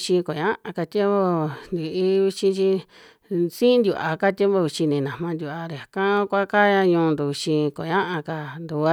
vichi kuñaaka, tiempo ntii vichi chi siin tikuaa ka tiempo vichi ni najma tikua ra yakaa kua kaa ñu'untu vichi, koñaaka tua